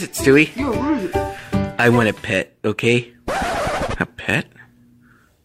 it, Stewie? Yo, it? I want a pet, okay? A pet?